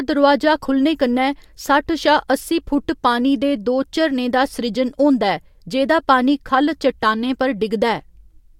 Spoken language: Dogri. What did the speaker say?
दरोआजा खुलने कन्नै सट्ठ शा अस्सी फुट्ट पानी दे दो झरनें दा सृजन होंदा ऐ जेह्‌दा पानी ख'ल्ल चट्टानें पर डिग्गदा ऐ।